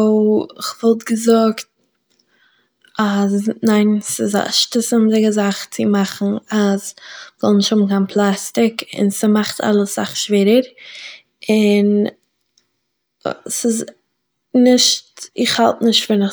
סו, איך וואלט געזאגט אז ניין, ס'איז א שטותים'דיגע זאך צו מאכן אז מ'זאל נישט האבן קיין פלעסטיק און ס'מאכט אלעס אסאך שווערער, און ס'איז נישט- איך האלט נישט פון עס,